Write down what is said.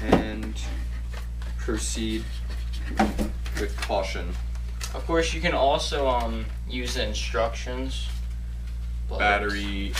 and proceed with caution. Of course, you can also um, use the instructions. Battery.